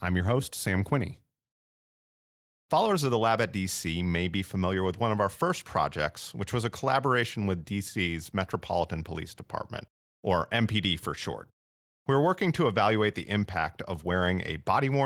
I'm your host, Sam Quinney. Followers of the Lab at DC may be familiar with one of our first projects, which was a collaboration with DC's Metropolitan Police Department or MPD for short. We're working to evaluate the impact of wearing a body worn